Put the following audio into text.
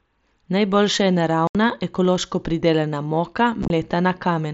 Najboljša je naravna, ekološko pridelana moka, mleta na kamen.